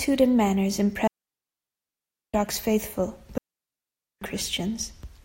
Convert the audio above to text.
and manners impressed Orthodox faithful but non-Christians.